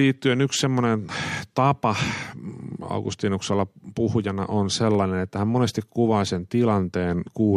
liittyen yksi semmoinen tapa Augustinuksella puhujana on sellainen, että hän monesti kuvaa sen tilanteen